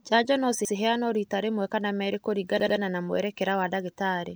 Janjo nociheanũo rita rĩmwe kana merĩ kũringana na mwerekera wa ndagĩtarĩ.